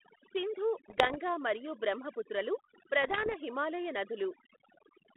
సింధు, గంగా మరియు బ్రహ్మపుత్రలు ప్రధాన హిమాలయ నదులు.